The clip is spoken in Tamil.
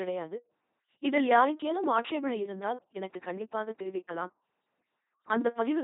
கிடையாது இதில் யாருக்கேனும் ஆட்சேபனை இருந்தால் எனக்கு கண்டிப்பாக தெரிவிக்கலாம் அந்த பதிவுகளை